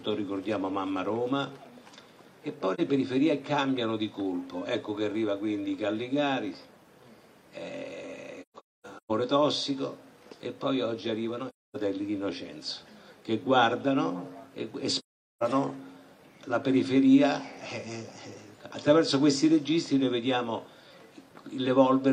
ricordiamo Mamma Roma, e poi le periferie cambiano di colpo, ecco che arriva quindi Calligari eh, con l'amore tossico e poi oggi arrivano fratelli di Innocenzo che guardano e esplorano la periferia eh, eh attraverso questi registi noi vediamo l'evolversi